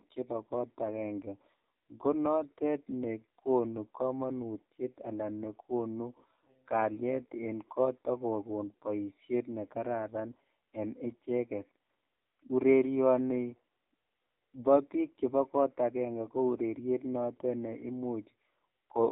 chebo kot akeng'e ko notet nekonu komonutiet alaan nekonu kalyet en koot ak kokon boishet nekararan en icheket, urerioni bo biik akenge ko ureriet notet neimuch ko